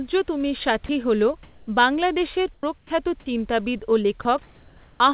তুমি সাথী' হল বাংলাদেশের প্রখ্যাত চিন্তাবিদ ও লেখক